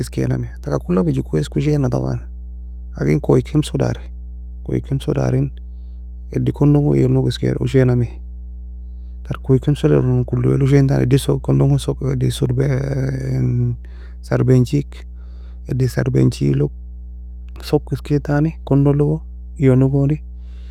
eskai nami taka kula fejeko eska ushana طبعا لكن koye kemso dary koye kemso darin eddi kondon log ayion log eskai ushanami. Ter koye kemso eronon كل wae ushantani eddi soka le soka eddi serbae eddin serbae enchi eddin serbae enchi log soka eskai entani kondon logi eyion logon